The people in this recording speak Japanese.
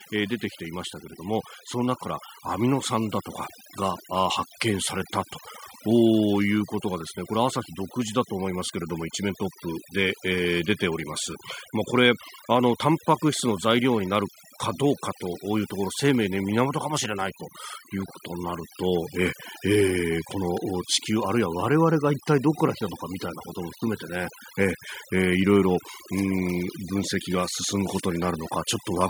えー、出てきていましたけれどもその中からアミノ酸だとかが発見されたと。おいうことがですね、これ朝日独自だと思いますけれども、一面トップで、えー、出ております。まあ、これ、あの、タンパク質の材料になるかどうかというところ、生命の源かもしれないということになると、え、えー、この地球あるいは我々が一体どこから来たのかみたいなことも含めてね、え、えー、いろいろ、うん、分析が進むことになるのか、ちょっとワ